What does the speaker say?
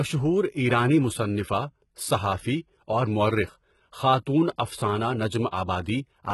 ٓٓمشہور ایرانی مصنفہ، صحافی اور مورخ خاتون افسانہ نجم آبادی